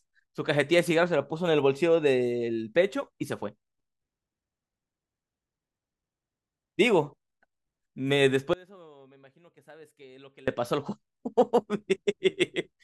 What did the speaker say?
su cajetilla de cigarros se la puso en el bolsillo del pecho y se fue. Digo, me, después le pasó al joven.